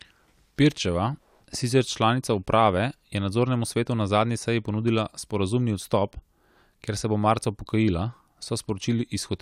Pirčeva, sicer članica uprave, je nadzornemu svetu na zadnji seji ponudila sporazumni odstop, ker se bo marca upokojila, so sporočili iz